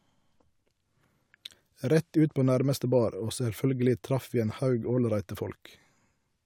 Rett ut på nærmeste bar, og selvfølgelig traff vi en haug ålreite folk.